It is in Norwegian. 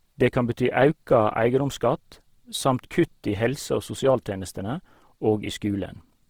Det kan bety auka eigedomsskatt, samt kutt i helse- og sosialtenestene og i skulen.